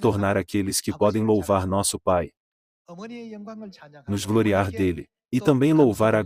tornar aqueles que podem louvar nosso Pai, nos gloriar dele, e também louvar a